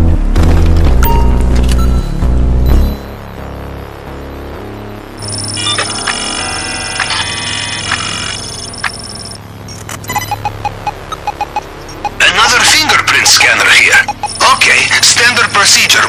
Another fingerprint scanner here. Okay, standard procedure